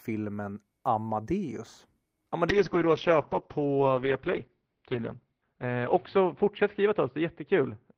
filmen Amadeus. Amadeus går ju då att köpa på Viaplay tydligen. Eh, också fortsätt skriva till oss, det är jättekul.